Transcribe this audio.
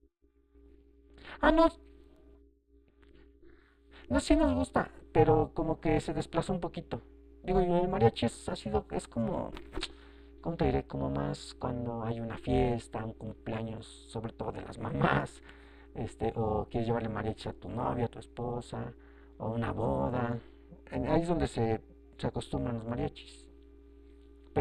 Ah, no, no, sí nos gusta, pero como que se desplazó un poquito. Digo, el mariachi es, ha sido, es como, ¿cómo te diré? Como más cuando hay una fiesta, un cumpleaños, sobre todo de las mamás, este, o quieres llevarle mariachi a tu novia, a tu esposa, o una boda. En- ahí es donde se, se acostumbran los mariachis. Pero